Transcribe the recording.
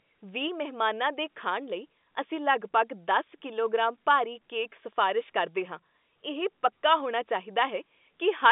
ਵੀਹ ਮਹਿਮਾਨਾਂ ਦੇ ਖਾਣ ਲਈ, ਅਸੀਂ ਲਗਭਗ ਦਸ ਕਿਲੋਗ੍ਰਾਮ ਭਾਰੀ ਕੇਕ ਸਿਫਾਰਸ਼ ਕਰਦੇ ਹਾਂ ਇਹ ਪੱਕਾ ਹੋਣਾ ਚਾਹੀਦਾ ਹੈ ਕੀ ਹਰ